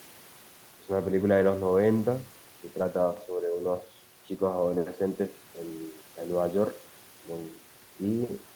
es una película de los 90 que trata sobre unos chicos adolescentes en, en Nueva York muy- y